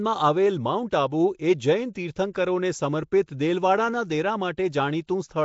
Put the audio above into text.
આવેલ માઉન્ટ આબુ એ જૈન તિર્થંકરોને સમર્પિત દેલવાડાના દેરા માટે જાણીતું સ્થળ